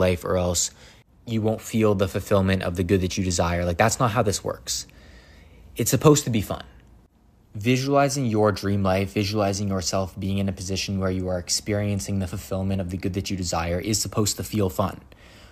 life or else you won't feel the fulfillment of the good that you desire. Like, that's not how this works. It's supposed to be fun. Visualizing your dream life, visualizing yourself being in a position where you are experiencing the fulfillment of the good that you desire is supposed to feel fun